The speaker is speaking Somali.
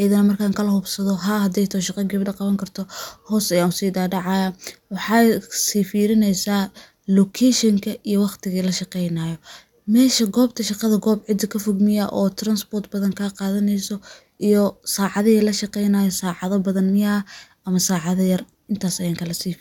iyadanah markan kalahubsado haa haday tahay shaqada geber qabani karto hos ayan usidadacayah waxad sii firineysa lokeshenka iyo waqtiga lashaqeynayo mishi gobtu shaqada Mel fog miyh transport kaqadaneyso iyo sacadihi lashaqeynayo sacada badhan miyah ama sacada yar ankalasifiriyah.